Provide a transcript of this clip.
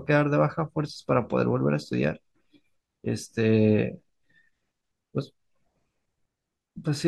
que dar de baja a fuerzas para poder volver a estudiar, este... Pues Pues sí,